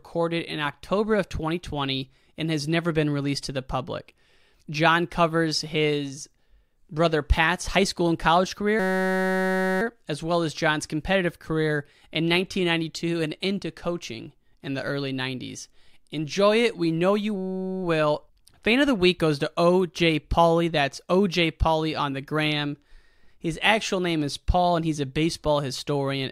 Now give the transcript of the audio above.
recorded in October of 2020 and has never been released to the public. John covers his brother Pat's high school and college career, as well as John's competitive career in 1992 and into coaching in the early 90s. Enjoy it. We know you will. Fan of the week goes to OJ Pauly. That's OJ Pauly on the gram. His actual name is Paul, and he's a baseball historian.